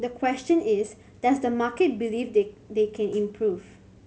the question is does the market believe they they can improve